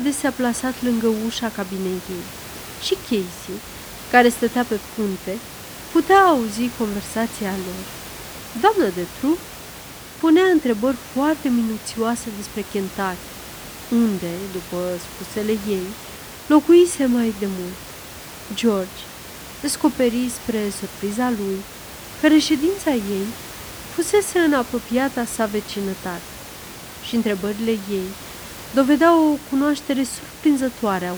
adesea plasat lângă ușa cabinei ei și Casey, care stătea pe punte, putea auzi conversația lor. Doamna de Tru punea întrebări foarte minuțioase despre Kentucky, unde, după spusele ei, locuise mai de mult. George descoperi spre surpriza lui că reședința ei fusese în apropiata sa vecinătate și întrebările ei dovedeau o cunoaștere surprinzătoare a